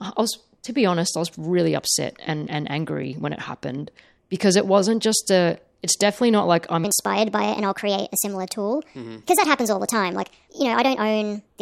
I was, to be honest, I was really upset and, and angry when it happened because it wasn't just a, it's definitely not like I'm inspired by it and I'll create a similar tool mm-hmm. because that happens all the time. Like, you know, I don't own